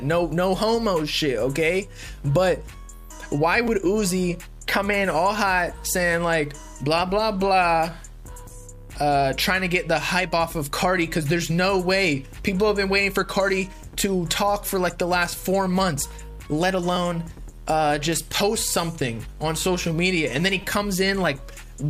no no homo shit, okay? But why would Uzi come in all hot saying like blah blah blah? Uh, trying to get the hype off of Carti because there's no way people have been waiting for Carti to talk for like the last four months, let alone uh, just post something on social media. And then he comes in like